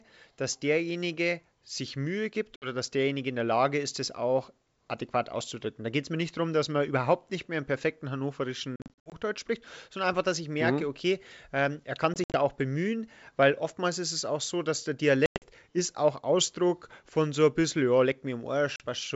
dass derjenige sich Mühe gibt oder dass derjenige in der Lage ist, es auch adäquat auszudrücken. Da geht es mir nicht darum, dass man überhaupt nicht mehr im perfekten hannoverischen Hochdeutsch spricht, sondern einfach, dass ich merke, mhm. okay, ähm, er kann sich da auch bemühen, weil oftmals ist es auch so, dass der Dialekt ist auch Ausdruck von so ein bisschen, ja, leck mir im Ohr, passt schon,